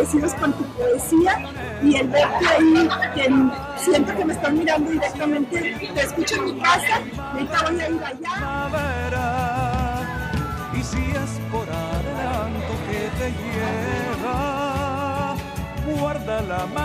agradecidos con tu poesía y el verte ahí, que siento que me están mirando directamente, te escucho en mi casa, ahorita voy a ir allá es por adelanto que te lleva. Guarda la